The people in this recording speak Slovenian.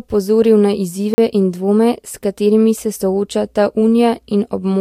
opozoril na izzive in dvome, s katerimi se soočata unija in